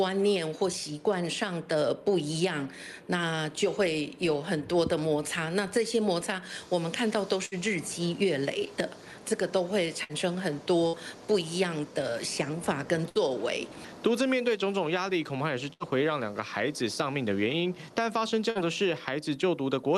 观念或习惯上的不一样，那就会有很多的摩擦。那这些摩擦，我们看到都是日积月累的，这个都会产生很多不一样的想法跟作为。独自面对种种压力，恐怕也是这回让两个孩子丧命的原因。但发生这样的事，孩子就读的国